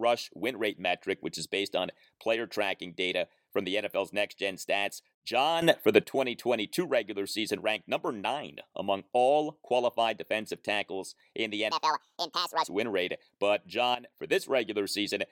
rush win rate metric, which is based on player tracking data from the NFL's next gen stats, John, for the 2022 regular season, ranked number nine among all qualified defensive tackles in the NFL in pass rush win rate. But John, for this regular season,